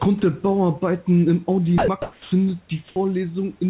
Aufgrund der Bauarbeiten im Audimax findet die Vorlesung